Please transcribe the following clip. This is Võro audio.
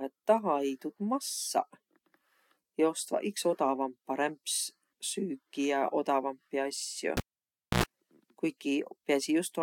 taha-i tuud massaq ja ostvaq iks odavampa rämpssüüki ja odavampi asjo. Kuikiq piäsiq just